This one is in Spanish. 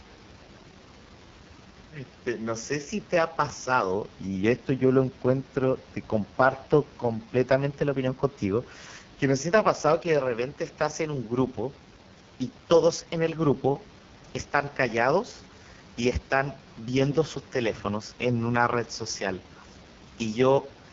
Te- No sé si te ha pasado, y esto yo lo encuentro, te comparto completamente la opinión contigo, que no sé si te ha pasado que de repente estás en un grupo y todos en el grupo están callados y están viendo sus teléfonos en una red social. Y yo